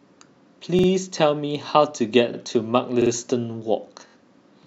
please tell me how to get to Mugliston Walk